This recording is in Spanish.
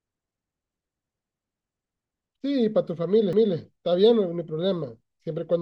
Sí, para tu familia, está bien, no, no hay problema. Siempre y cuando